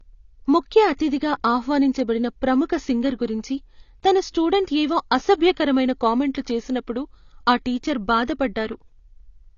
ముఖ్య అతిథిగా ఆహ్వానించబడిన ప్రముఖ సింగర్ గురించి తన స్టూడెంట్ ఏవో అసభ్యకరమైన కామెంట్లు చేసినప్పుడు ఆ టీచర్ బాధపడ్డారు.